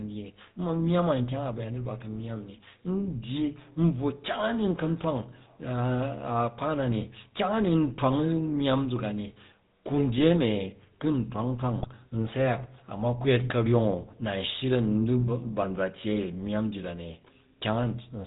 dyyi n man myamm nkyang a ba̱yanyet ba ka̱n myamm i n dyyi nbvwo kyang ani nka̱n twong a kpa̱ na ni, kyang a ni n twang u̱ myamm nzuk a ni kum dyyi a̱mi, kun twang u̱ twang n syak ama kun yet karyong o, nan shyi da ni di ban za tyyei u nyamm njit da ni kyang a